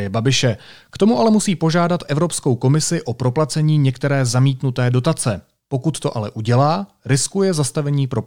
Babiše. K tomu ale musí požádat Evropskou komisi o proplacení některé zamítnuté dotace. Pokud to ale udělá, riskuje zastavení